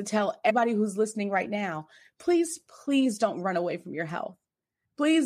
tell everybody who's listening right now, please, please don't run away from your health. Please